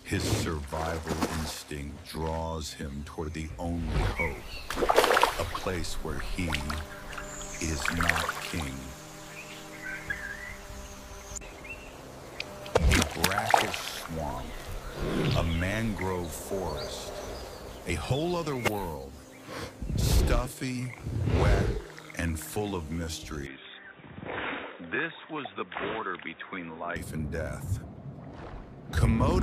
His survival instinct draws him toward the only hope, a place where he is not king. A brackish swamp, a mangrove forest, a whole other world, stuffy, wet, and full of mysteries. This was the border between life and death. Komodo